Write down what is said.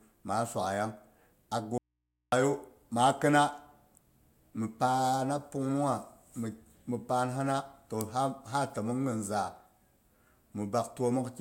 ma swaghai yang gu zuwaghai yu ma khina mi pana pungnung ha mi pan nina to ha timang hin zaak mi bak tomok